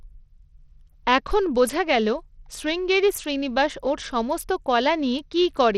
এখন বোঝা গেল শ্রীঙ্গেরি শ্রীনিবাস ওর সমস্ত কলা নিয়ে কী করে।